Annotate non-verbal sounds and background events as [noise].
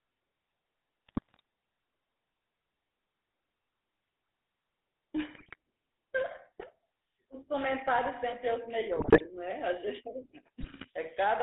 Os comentários sempre são os melhores, né? A gente- [laughs] É cada